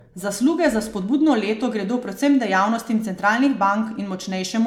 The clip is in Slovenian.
Zasluge za spodbudno leto gredo predvsem dejavnostim centralnih bank in močnejšemu